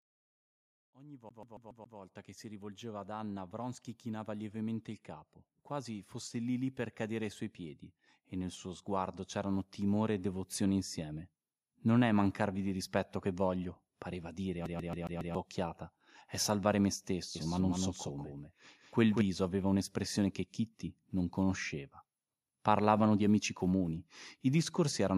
Ogni volta che si rivolgeva ad Anna, Vronsky chinava lievemente il capo, quasi fosse lì lì per cadere ai suoi piedi, e nel suo sguardo c'erano timore e devozione insieme. Non è mancarvi di rispetto che voglio, pareva dire occhiata, è salvare me stesso, ma non so come. Quel viso aveva un'espressione che Kitty non conosceva. Parlavano di amici comuni, i discorsi erano